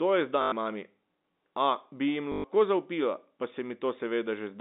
je zdaj mami, a, bi jim lahko zavpila, pa se mi to seveda že